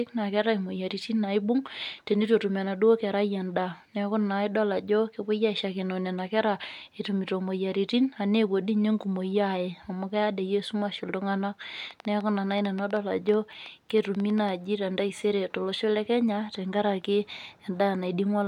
naa keetae imoyiaritin naibung tenetu etum enaduo kerai endaa neku naa idol ajo kepuoi aishakenoo nena kera epuo etumito imoyiaritin anaa epuo dinye enkumoki aaye amu keya dei esumash iltung'anak neku ina naaji nanu adol ajo ketumi naaji tentaisere tolosho le kenya tenkaraki endaa naidimua